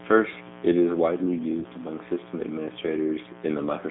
First, it is widely used among system administrators in the Microsoft